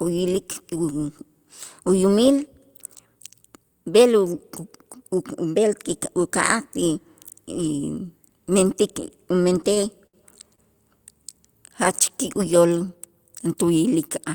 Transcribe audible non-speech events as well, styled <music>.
kuyilik u- uyumil b'el u- <unintelligible> b'el ki uka'aj ti inmentik mentej jach ki' uyool juntuu yilik a'